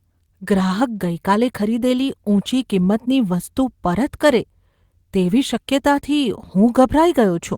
ગ્રાહક ગઈકાલે ખરીદેલી ઊંચી કિંમતની વસ્તુ પરત કરે તેવી શક્યતાથી હું ગભરાઈ ગયો